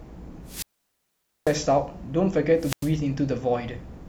stressed out don't forget into the void